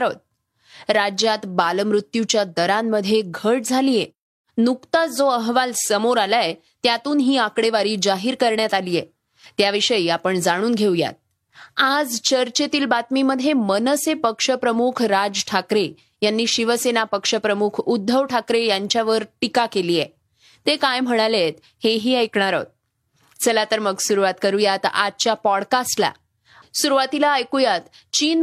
आहोत राज्यात बालमृत्यूच्या दरांमध्ये घट झालीये नुकताच जो अहवाल समोर आलाय त्यातून ही आकडेवारी जाहीर करण्यात आली आहे त्याविषयी आपण जाणून घेऊयात आज चर्चेतील बातमीमध्ये मनसे पक्षप्रमुख राज ठाकरे यांनी शिवसेना पक्षप्रमुख उद्धव ठाकरे यांच्यावर टीका केली आहे ते काय म्हणालेत हेही ऐकणार आहोत चला तर मग सुरुवात करूयात आजच्या पॉडकास्टला सुरुवातीला ऐकूयात चीन